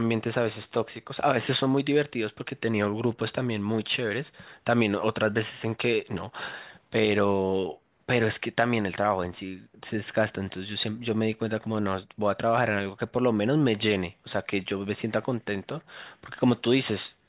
ambientes a veces tóxicos, a veces son muy divertidos porque he tenido grupos también muy chéveres, también otras veces en que no, pero, pero es que también el trabajo en sí se desgasta, entonces yo, siem- yo me di cuenta como no, voy a trabajar en algo que por lo menos me llene, o sea, que yo me sienta contento, porque como tú dices,